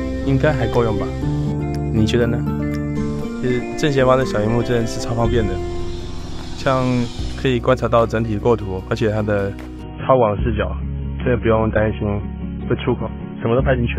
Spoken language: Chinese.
应该还够用吧？你觉得呢？其实正前方的小屏幕真的是超方便的，像可以观察到整体构图，而且它的超广视角，真的不用担心会触控，什么都拍进去。